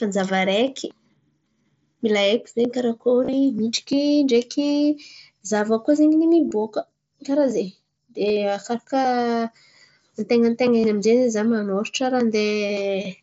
fanjava araiky. Mila haiko zen̈y karakôry midriky ndreky zahavako koa zen̈y ny miboaka. Karà zen̈y. De arakaraka anten̈anten̈any amy zay zen̈y za manôratra raha